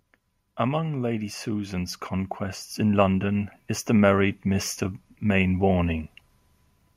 Among Lady Susan's conquests in London is the married Mr. Mainwaring.